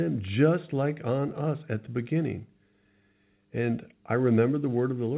them just like on us at the beginning. And I remember the word of the Lord.